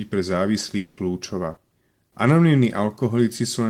pre závislých kľúčová. Anonimní alkoholici sú